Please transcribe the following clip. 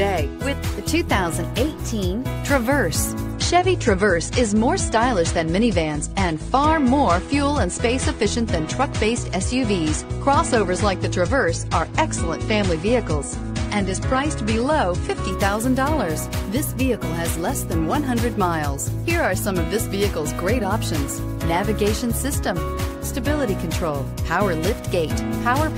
today with the 2018 Traverse. Chevy Traverse is more stylish than minivans and far more fuel and space efficient than truck-based SUVs. Crossovers like the Traverse are excellent family vehicles and is priced below $50,000. This vehicle has less than 100 miles. Here are some of this vehicle's great options. Navigation system, stability control, power lift gate, power